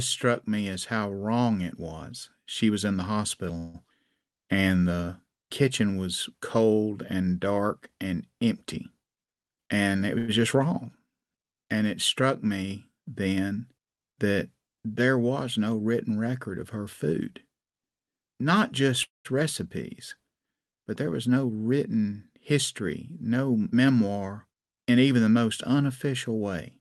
struck me as how wrong it was. She was in the hospital, and the kitchen was cold and dark and empty. And it was just wrong. And it struck me then that there was no written record of her food. Not just recipes, but there was no written history, no memoir, in even the most unofficial way